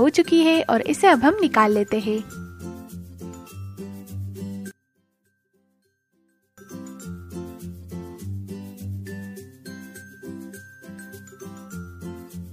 हो चुकी है और इसे अब हम निकाल लेते हैं